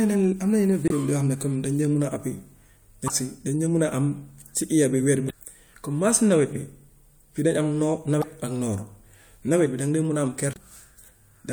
yeneen am na yeneen bi xam ne comme dañ de mun a appui dañ si dañ dee mën a am si heure bi weer bu Comme maasu nawet bi fii day am noor nawet ak noor. Nawet bi danga dee mun a am gerte, danga